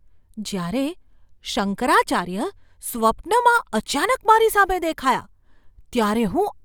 જ્યારે શંકરાચાર્ય સ્વપ્નમાં અચાનક મારી સામે દેખાયા ત્યારે હું